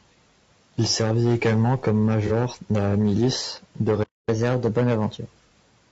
Il servit également comme major dans la milice de réserve de Bonaventure.